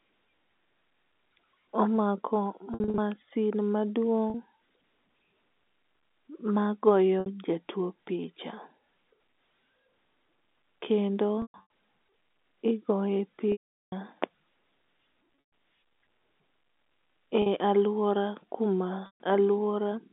omako masin maduong' ma goyo jatuo picha kendo igoye picha aluora kuma aluora